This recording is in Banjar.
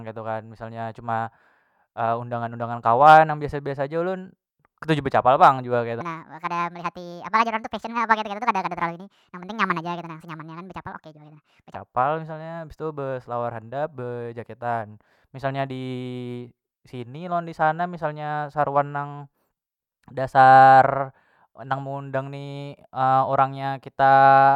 ketu kan misalnya cuma undangan- undangan kawan nang biasa- biasa aja ulun ketuju becapal pang jua ketu na kada melihati apalah jar urang tuh fesyen nga apa ketu- ketu tu kada- kada terlalu ni nang penting nyaman haja ketu na senyamannya kan becapal oke jua ketu na. Becapal misalnya bistu be selawar handap bejaketan misalnya disini lawan disana misalnya saruan nang dasar nang meundang ni orang nya kita